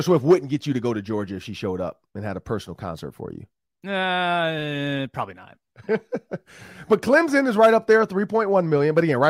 Swift wouldn't get you to go to Georgia if she showed up and had a personal concert for you. Uh, probably not. but Clemson is right up there, 3.1 million. But again, right